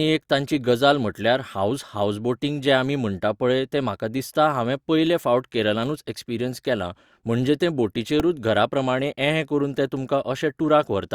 एक तांची गजाल म्हटल्यार हावज हावजबोटींग जें आमी म्हणटा पळय तें म्हाका दिसता हांवें पयले फावट केरलानूच एक्सपिरियन्स केलां, म्हणजे ते बोटीचेरूत घरा प्रमाणे एहें करून ते तुमकां अशे टुराक व्हरतात,